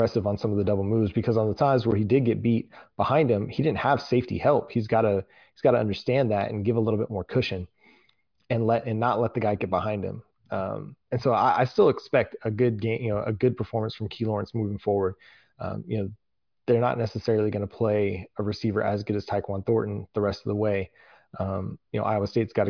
aggressive on some of the double moves because on the times where he did get beat behind him, he didn't have safety help. He's got to he's got to understand that and give a little bit more cushion and let and not let the guy get behind him. Um, and so I, I, still expect a good game, you know, a good performance from Key Lawrence moving forward. Um, you know, they're not necessarily going to play a receiver as good as Tyquan Thornton the rest of the way, um, you know, Iowa State's got a